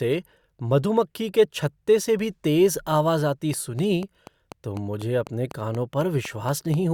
से मधुमक्खी के छत्ते से भी तेज़ आवाज आती सुनी तो मुझे अपने कानों पर विश्वास नहीं